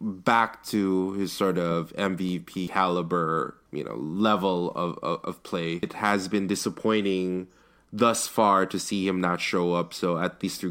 back to his sort of MVP caliber, you know, level of, of, of play. It has been disappointing thus far to see him not show up. So at least through